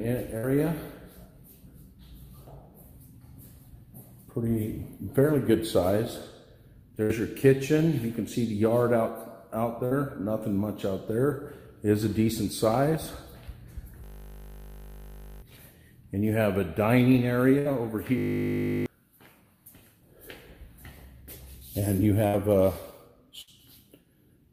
area. Pretty, fairly good size. There's your kitchen. You can see the yard out, out there. Nothing much out there. It is a decent size. you have a dining area over here. and you have, uh,